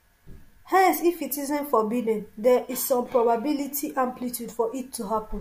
Hence if it isn't forbidden, there is some probability amplitude for it to happen.